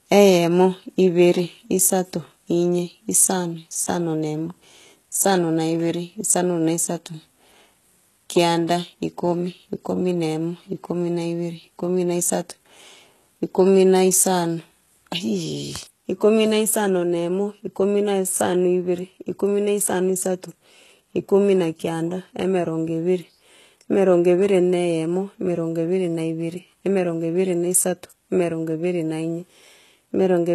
Eyemo ibere isato inye isano isano na emo isano na ibere isano na isato kianda ikomi ikomi na emo ikomi na ibere ikomi na isato ikomi na isano aiiijiiiiiii ikomi na isano na emo ikomi na isano ibere ikomi na isano isato ikomi na kianda emerongo ebere emerongo ibere na eyemo emerongo ebere na ibere emerongo ebere na isato emerongo ebere na inye emerongo